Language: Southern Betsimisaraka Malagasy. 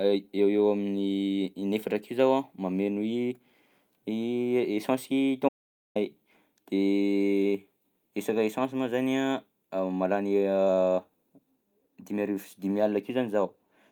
eo ho eo amin'ny inefatra akeo zaho a mameno i i esansy de resaka esansy moa zany a mahalany dimy arivo sy dimy alina akeo zany zaho